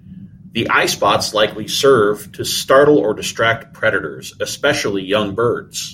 The eyespots likely serve to startle or distract predators, especially young birds.